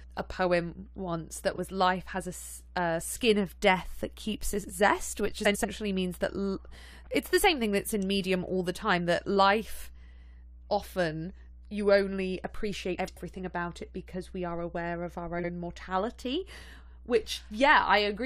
a poem once that was life has a, a skin of death that keeps its zest, which essentially means that l- it's the same thing that's in medium all the time that life often you only appreciate everything about it because we are aware of our own mortality, which yeah, I agree.